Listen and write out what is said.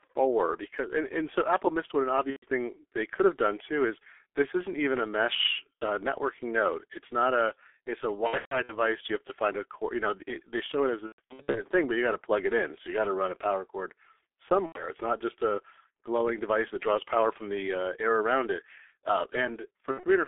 for? Because and and so Apple missed what an obvious thing they could have done too is this isn't even a mesh uh, networking node. It's not a it's a Wi-Fi right. device. You have to find a core. You know, it, they show it as this independent thing, but you got to plug it in. So you got to run a power cord somewhere. It's not just a glowing device that draws power from the uh, air around it. Uh, and for 350